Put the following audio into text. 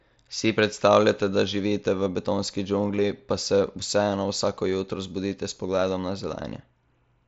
Si predstavljate, da živite v betonski džungli, pa se vseeno vsako jutro zbudite s pogledom na zelenje?